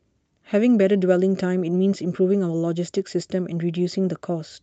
having better dwelling time it means improving our logistic system and reducing the cost